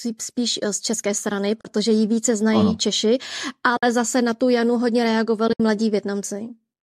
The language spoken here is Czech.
spíš eh, z české strany, protože ji více znají ano. Češi, ale zase na tu Janu hodně reagovali mladí Větnamci.